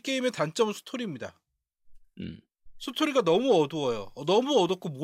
게임의 단점은 스토리입니다. 음. 스토리가 너무 어두워요. 너무 어둡고